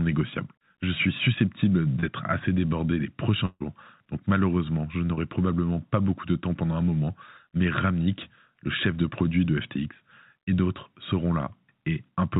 négociables. Je suis susceptible d'être assez débordé les prochains jours, donc malheureusement, je n'aurai probablement pas beaucoup de temps pendant un moment, mais Ramnik, le chef de produit de FTX, et d'autres seront là et un peu